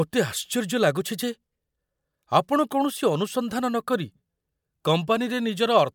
ମୋତେ ଆଶ୍ଚର୍ଯ୍ୟ ଲାଗୁଛି ଯେ ଆପଣ କୌଣସି ଅନୁସନ୍ଧାନ ନକରି କମ୍ପାନୀରେ ନିଜର ଅର୍ଥ